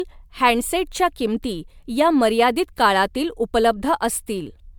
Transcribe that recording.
हॅंडसेटच्या किमती या मर्यादित काळातील उपलब्ध असतील.